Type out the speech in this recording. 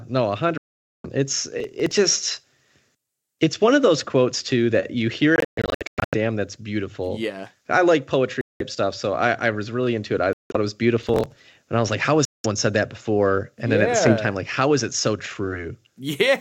no, hundred It's it just it's one of those quotes too that you hear it and you're like, God damn, that's beautiful. Yeah. I like poetry type stuff, so I, I was really into it. I, I thought it was beautiful. And I was like, how has one said that before? And then yeah. at the same time, like, how is it so true?